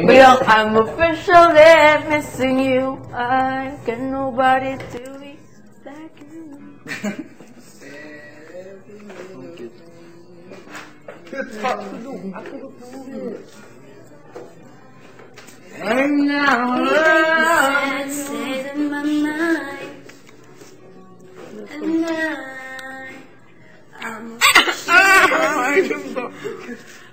I'm officially missing you. I got nobody to be second you. and now.